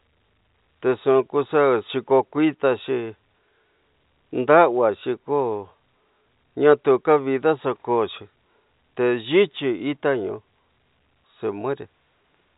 te nxu ku xa xhoko kuitaxi, nde waraxi ko na tu kauda xa koxi te yyityi ita nu